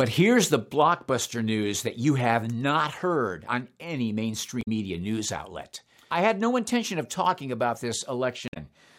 here's the blockbuster news that you have not heard on any mainstream media news outlet. I had no intention of talking about this election again,